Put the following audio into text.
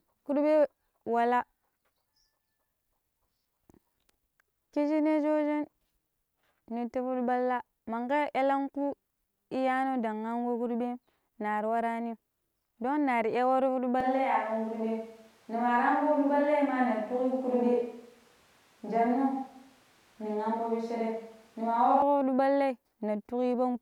kurɓe wala, kijine shoojen ni ti piɗi ɓalla monkara elengku iiyana dang angko kurbem nari waraanim don naari iya waro piɗi ɓallai aƙam kurbem ni ma rango piɓi ɓallai ma na tuki kurbe janno ni hambo bishire nima kwaduƙo piɗi ɓallai nan tuku ban